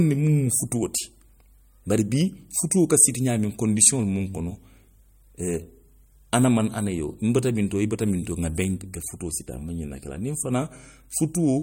ne muŋ mu futuo ti bari bii. futuo ka siti ňaamiŋ, kondisiyoŋolu munnu kono. ee ana mani, ana yewu, nbota mintoo, i bota mintoo. nŋa beŋ ka futuo siti, a maŋ ňanna ke la. Niŋ fanaŋ. futuo,